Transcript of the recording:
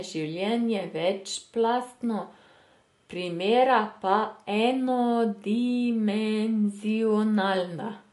življenje večplastno, primera pa enodimenzionalna.